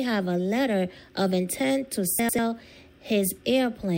have a letter of intent to sell his airplane.